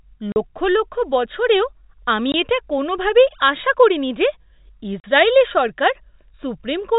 লক্ষ লক্ষ বছরেও আমি এটা কোনওভাবেই আশা করিনি যে ইসরায়েলি সরকার সুপ্রিম